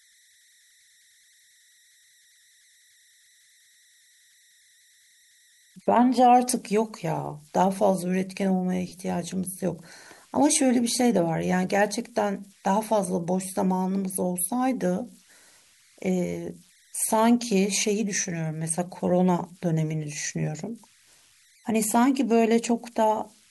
Bence artık yok ya. Daha fazla üretken olmaya ihtiyacımız yok. Ama şöyle bir şey de var. Yani gerçekten daha fazla boş zamanımız olsaydı e, sanki şeyi düşünüyorum. Mesela korona dönemini düşünüyorum. Hani sanki böyle çok da